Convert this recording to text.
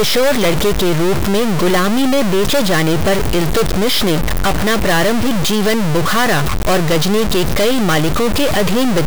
किशोर लड़के के रूप में गुलामी में बेचे जाने पर इल्तुतमिश ने अपना प्रारंभिक जीवन बुखारा और गजनी के कई मालिकों के अधीन